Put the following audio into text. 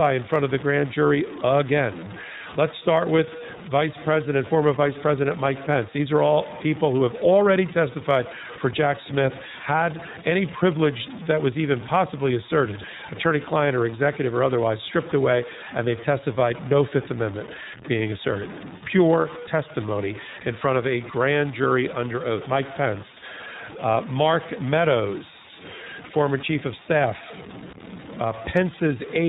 in front of the grand jury again. Let's start with Vice President, former Vice President Mike Pence. These are all people who have already testified for Jack Smith, had any privilege that was even possibly asserted, attorney client or executive or otherwise, stripped away, and they've testified no Fifth Amendment being asserted pure testimony in front of a grand jury under oath. Mike Pence, uh, Mark Meadows, former chief of staff, uh, Pence's